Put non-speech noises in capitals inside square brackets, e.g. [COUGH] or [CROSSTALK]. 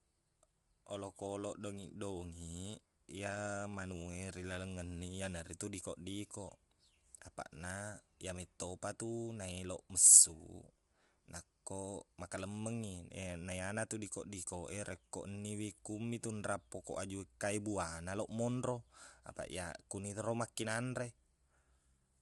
[NOISE] Olokkoloq dongiq-dongiq, iye manu e ri lalaeng enni, iyana ritu dikoq-dikoq. Apaqna, iye mettopatu naeloq messuq nakko makelemmeng i. [HESITATION] Ne iyana tu dikoq-dikoq e, rekko enniwi kummi tu nraq pokok aju engka e buana loq monro, apaq iya- kuniro makkinanre.